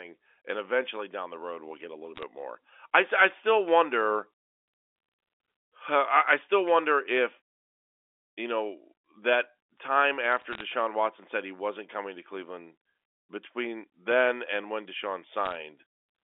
and eventually down the road we'll get a little bit more. I I still wonder. I, still wonder if, you know, that time after Deshaun Watson said he wasn't coming to Cleveland, between then and when Deshaun signed,